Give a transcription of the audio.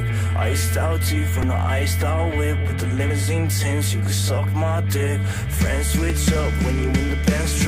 Iced out teeth from the iced out whip with the limousine tints. You could suck my dick. Friends switch up when you in the band's